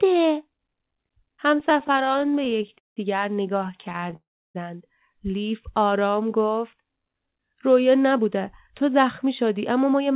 بوده همسفران به یکدیگر نگاه کردند لیف آرام گفت رویا نبوده تو زخمی شدی اما ما یه